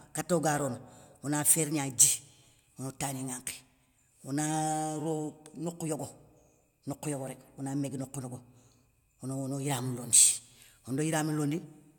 kato ga rono, ona fér gna dji ono tani ŋwankhi, ona ro, nokhou yogo, nokhou yogo rék ona még nokhou yogo, ono yiramou londi, ondo yiramou londi,